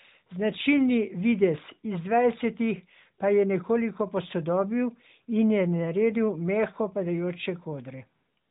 Značilni videz iz dvajsetih pa je nekoliko posodobil in ji naredil mehko padajoče kodre.